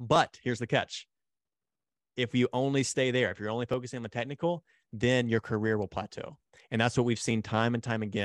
But here's the catch if you only stay there, if you're only focusing on the technical, then your career will plateau. And that's what we've seen time and time again.